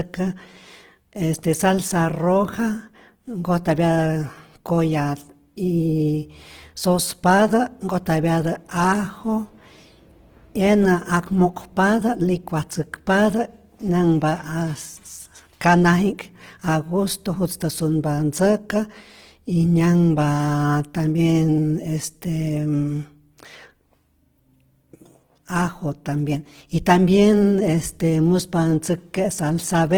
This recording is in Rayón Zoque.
ntzäkä este salsa roja nkojyapyatä koya y sospatä nkojtapyatä ajo, jenä' ak mo'kpatä licuatzäkpatä, nyanhpa a canaji'k a gusto jutztä sunpa ntzäkä, y nyanhp tambien est ajo tambien, y tambien muspatä ntzäk'ke' salsa